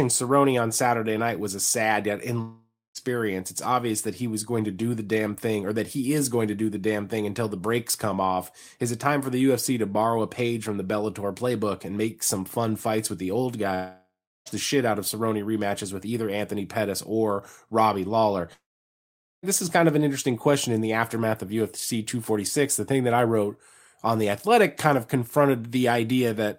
Cerrone on Saturday night was a sad yet enlightening experience. It's obvious that he was going to do the damn thing, or that he is going to do the damn thing until the brakes come off. Is it time for the UFC to borrow a page from the Bellator playbook and make some fun fights with the old guys? the shit out of Cerrone rematches with either Anthony Pettis or Robbie Lawler. this is kind of an interesting question in the aftermath of UFC 246. The thing that I wrote on the athletic kind of confronted the idea that